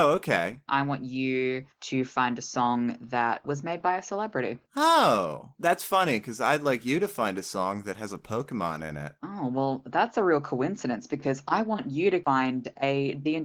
okay. I want you to find a song that was made by a celebrity. Oh, that's funny because I'd like you to find a song that has a Pokemon in it. Oh, well, that's a real coincidence because I want you to find a D&D